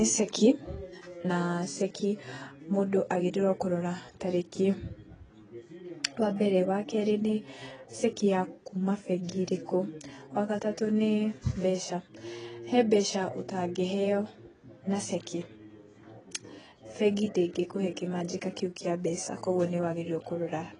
nĩ ceki, na ceki mũndũ agĩrĩirwo kũrora tarĩki iyo wa mbere. Wa keri, nĩ ceki ya kuuma bengi ĩrĩkũ. Wa gatatũ, nĩ mbeca, he mbeca ũtangĩheyo na ceki. Bengi ndĩngĩkũhe kĩmanjĩka kĩu kĩa mbeca, koguo nĩ wagĩrĩirwo kũrora